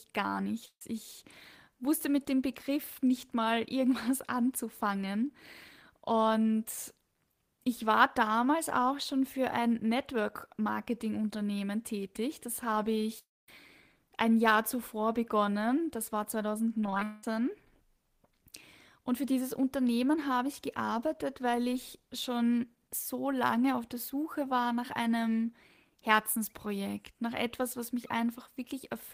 gar nichts. Ich wusste mit dem Begriff nicht mal irgendwas anzufangen. Und ich war damals auch schon für ein Network-Marketing-Unternehmen tätig. Das habe ich ein Jahr zuvor begonnen. Das war 2019. Und für dieses Unternehmen habe ich gearbeitet, weil ich schon so lange auf der Suche war nach einem Herzensprojekt, nach etwas, was mich einfach wirklich